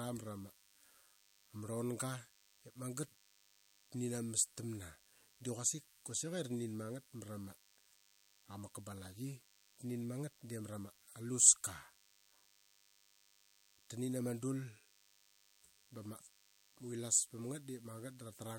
marama rlonga ip magat da ra nin ama mastamna. Da quasik ere nin mangat mara qama kabalaqi. Tanin mangat de marama luska. Tanin ama dul bama, vilas pam ngat dep magat da ra tranagat.